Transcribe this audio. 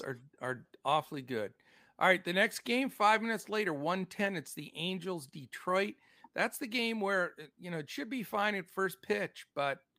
are are awfully good. All right, the next game, five minutes later, 110. It's the Angels Detroit. That's the game where you know it should be fine at first pitch, but